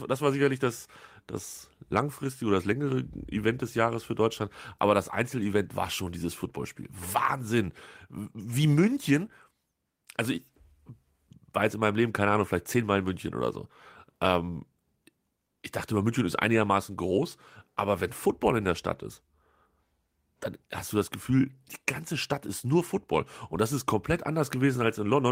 das war sicherlich das, das langfristige oder das längere Event des Jahres für Deutschland. Aber das Einzelevent war schon dieses Footballspiel. Wahnsinn! Wie München. Also ich war jetzt in meinem Leben, keine Ahnung, vielleicht zehnmal in München oder so. Ähm, ich dachte immer, München ist einigermaßen groß, aber wenn Football in der Stadt ist, dann hast du das Gefühl, die ganze Stadt ist nur Football. Und das ist komplett anders gewesen als in London,